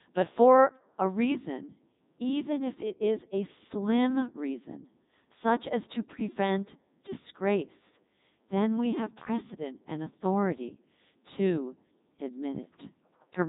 But for a reason, even if it is a slim reason, such as to prevent disgrace, then we have precedent and authority to admit it, per-